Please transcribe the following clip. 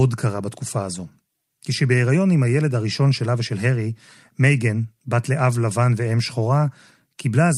קרה בתקופה הזו. כשבהיריון עם הילד הראשון שלה ושל הרי, מייגן, בת לאב לבן ואם שחורה, קיבלה אז